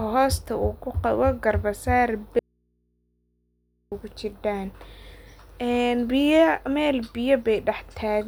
hoosta uu ku qawo garbasar kugu jidaan een meel biya baay dax taagan